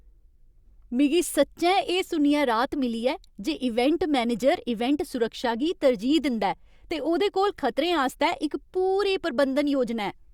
मिगी सच्चैं एह् सुनियै राहत मिली ऐ जे इवेंट मैनेजर इवेंट सुरक्षा गी तरजीह् दिंदा ऐ ते ओह्दे कोल खतरें आस्तै इक पूरी प्रबंधन योजना ऐ।